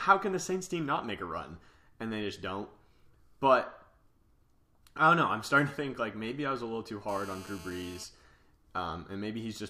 how can the Saints team not make a run, and they just don't. But I don't know. I'm starting to think like maybe I was a little too hard on Drew Brees, um, and maybe he's just